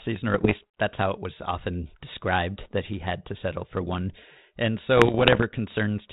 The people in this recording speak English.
offseason, or at least that's how it was often described that he had to settle for one. And so, whatever concerns